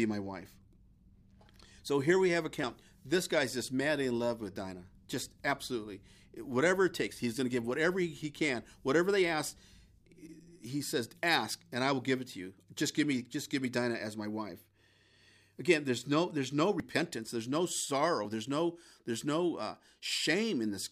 my wife. So here we have a count. This guy's just madly in love with Dinah. Just absolutely. Whatever it takes, he's going to give whatever he can. Whatever they ask, he says, ask, and I will give it to you. Just give me, just give me Dinah as my wife. Again, there's no, there's no repentance. There's no sorrow. There's no, there's no uh, shame in this